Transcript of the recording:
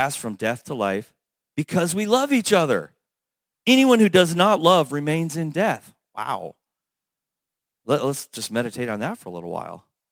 passed from death to life because we love each other. Anyone who does not love remains in death. Wow. Let, us just meditate on that for a little while.